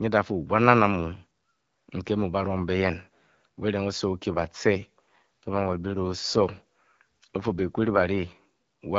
nyidafu wan nnam amu nke muu banong mbe yen. wa erenghe oso o-kyi batce ke banwed bira oso o fu be bi kwu ri bare wa